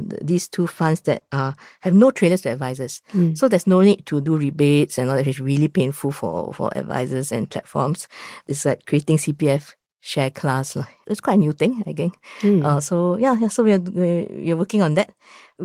these two funds that uh, have no trailers to advisors. Mm. So there's no need to do rebates and all that, It's really painful for, for advisors and platforms. It's like creating CPF share class. It's quite a new thing, I think. Mm. Uh, so yeah, yeah, so we're we're working on that.